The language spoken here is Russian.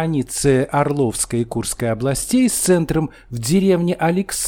границе Орловской и Курской областей с центром в деревне